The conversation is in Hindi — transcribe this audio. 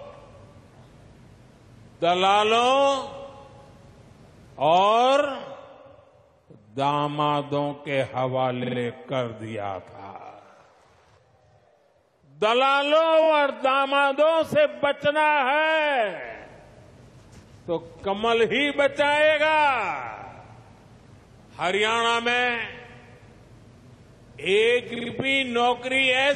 दलालों और दामादों के हवाले कर दिया था दलालों और दामादों से बचना है तो कमल ही बचाएगा हरियाणा में एक भी नौकरी